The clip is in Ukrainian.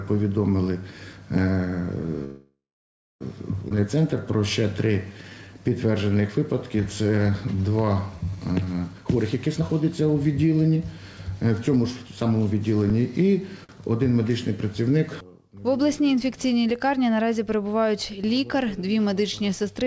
повідомили Е, центр про ще три підтверджених випадки. Це два е, хворих, які знаходяться у відділенні, е, в цьому ж самому відділенні, і один медичний працівник. В обласній інфекційній лікарні наразі перебувають лікар, дві медичні сестри